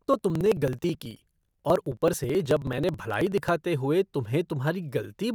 तो तुमने गलती की और ऊपर से जब मैंने भलाई दिखाते हुए तुम्हें तुम्हारी गलती